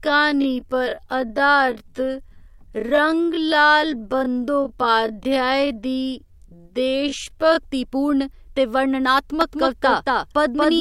क्हानी पर अधारत रंगलाल बंदोपाध्याय दी देशभक्तिपूर्ण ते वर्णनात्मक कविता पद्मिनी उपाख्यान